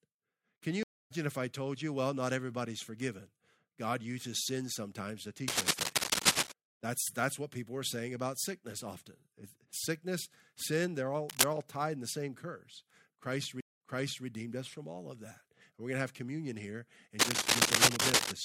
Can you imagine if I told you, well, not everybody's forgiven? God uses sin sometimes to teach us things. That's, that's what people are saying about sickness often. Sickness, sin, they're all, they're all tied in the same curse. Christ redeemed us from all of that we're going to have communion here in just, just a little bit to